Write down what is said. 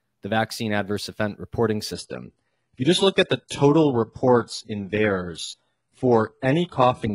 the Vaccine Adverse Event Reporting System. If you just look at the total reports in VAERS for any coughing